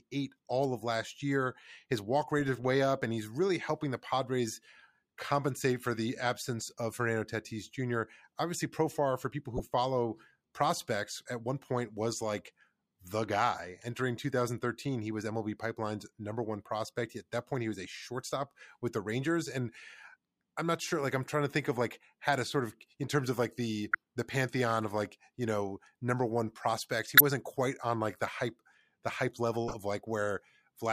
eight all of last year. His walk rate is way up, and he's really helping the Padres compensate for the absence of Fernando Tatis Jr. Obviously, Profar, for people who follow prospects, at one point was like the guy. Entering 2013, he was MLB Pipeline's number one prospect. At that point, he was a shortstop with the Rangers. And I'm not sure, like, I'm trying to think of like how to sort of, in terms of like the, the pantheon of like you know number one prospects he wasn't quite on like the hype the hype level of like where